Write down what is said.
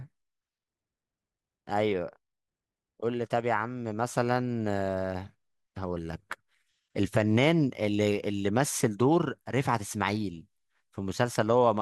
ايوه قول لي طب يا عم مثلا آه، هقول لك الفنان اللي اللي مثل دور رفعت اسماعيل في مسلسل اللي هو